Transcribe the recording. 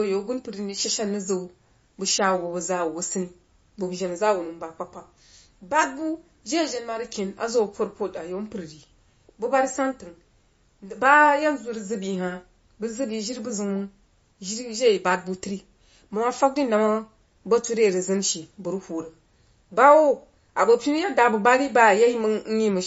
ayau agunpər mrig shad-shar mrig ziu bəg shaa wuh bəg zaa wuh adini buh bəg jenah zaa wuh nəm aba kpagkpag bahd jire a jen mah rig ken zoh wuh por-pod ayau npar ri buh barí santəng bah yanzu rig zəb yi hah bəg zəb yi jiri buh zəun mang jiri jie a yi bahd buh tri bəg mah fag drí nammah bature a yī rig zən she bəg rig huu rig bah hubba a bo pinu yadda a bəg bahd dri biyaimand nyi mang